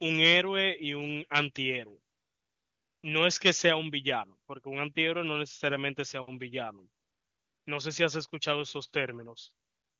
un héroe y un antihéroe. No es que sea un villano, porque un antihéroe no necesariamente sea un villano. No sé si has escuchado esos términos.